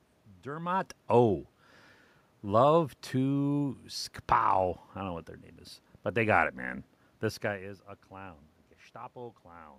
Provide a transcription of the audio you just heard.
Dermot O. Love to Skpow. I don't know what their name is, but they got it, man. This guy is a clown, a Gestapo clown.